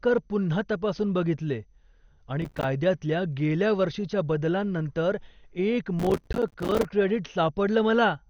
कर पुन्हा तपासून बघितले आणि कायद्यातल्या गेल्या वर्षीच्या बदलांनंतर एक मोठ्ठं कर क्रेडिट सापडलं मला!